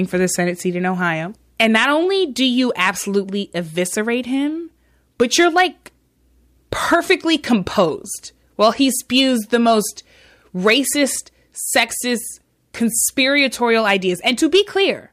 for the Senate seat in Ohio. And not only do you absolutely eviscerate him, but you're like perfectly composed while he spews the most racist, sexist, conspiratorial ideas. And to be clear,